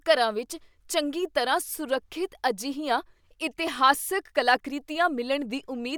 ਘਰਾਂ ਵਿੱਚ ਚੰਗੀ ਤਰ੍ਹਾਂ ਸੁਰੱਖਿਅਤ ਅਜਿਹੀਆਂ ਇਤਿਹਾਸਕ ਕਲਾਕ੍ਰਿਤੀਆਂ ਮਿਲਣ ਦੀ ਉਮੀਦ